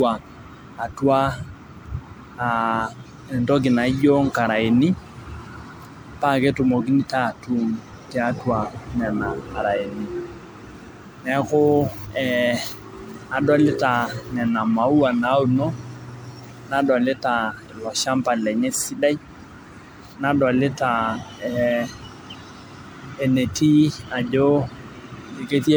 atiua entoki naijo nkarayeni. paa ketumokini taa atuun tiatua Ina arae. neeku adolita Nena maua nauno. nadolita, olchampa lenye sidai . nadolita ee enetii ajo ketii